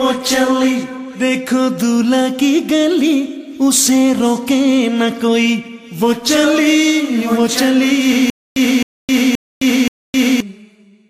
वो चली देखो दूल्हा की गली उसे रोके ना कोई वो चली वो चली